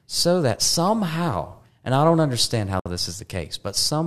So that somehow, and I don't understand how this is the case, but